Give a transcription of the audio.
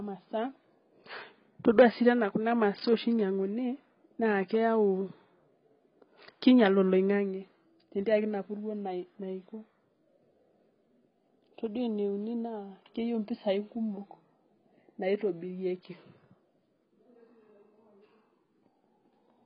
masaa, todua siitoi enaa kuna masaa oshi inyiakunkuni naa keyau kinyial oloinkanke tenteriaki ina puruo. Todua eneuni naa keyieu impisai kumok, naitobirieki,